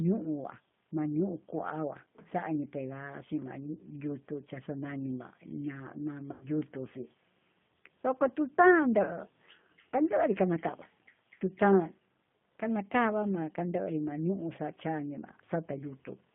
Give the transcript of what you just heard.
mayuñu'á mañuu kuu angua xañii pengua xiña'a, ha yutuu xaxunanima na'a ñama yutuu xí xokotutandó kandonrí kamatava tután kama tavama'a kandonri manuxa'a chí, ñanima xata yutuu